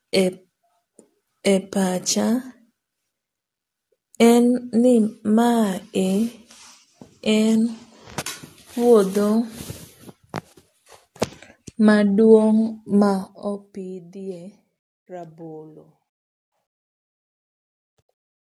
e pacha en ni ma e en puodho maduong' ma opidhie rabolo.